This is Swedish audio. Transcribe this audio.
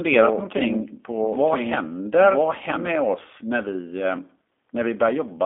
funderat någonting på kring vad händer med oss när vi eh, när vi börjar jobba